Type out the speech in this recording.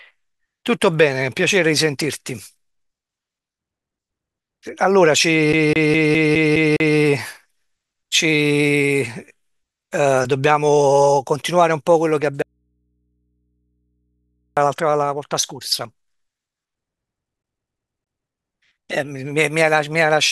Tutto bene, piacere di sentirti. Allora, ci, ci, eh, dobbiamo continuare un po' quello che abbiamo, parlare l'altra la volta scorsa. Eh, mi, mi- mi ha, las- mi ha lasciato